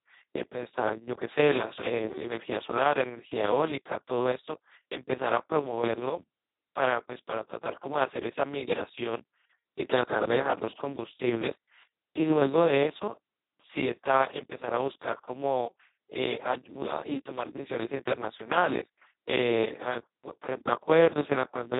eh, pues está, yo qué sé, la eh, energía solar, energía eólica, todo eso, empezar a promoverlo para pues para tratar como de hacer esa migración y tratar de dejar los combustibles y luego de eso sí está empezar a buscar como eh, ayuda y tomar decisiones internacionales. Eh, a- por ejemplo, acuerdos, el acuerdo de